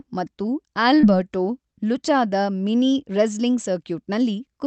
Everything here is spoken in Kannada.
ಮತ್ತು ಆಲ್ಬರ್ಟೊ ಲುಚಾದ ಮಿನಿ ವ್ರೆಸ್ಲಿಂಗ್ ಸರ್ಕ್ಯೂಟ್‌ನಲ್ಲಿ